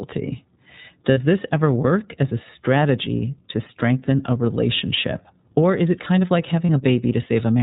difficulty? Does this ever work as a strategy to strengthen a relationship? Or is it kind of like having a baby to save a